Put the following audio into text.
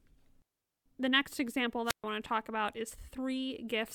the next example want to talk about is three gifts